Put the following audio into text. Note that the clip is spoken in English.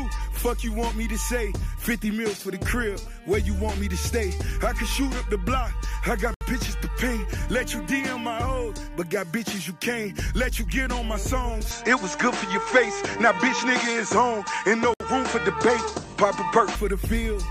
Fuck you want me to say? 50 mils for the crib, where you want me to stay? I can shoot up the block, I got bitches to pay. Let you DM my old, but got bitches you can't. Let you get on my songs, it was good for your face. Now bitch nigga is home, and no room for debate. Pop a perk for the field,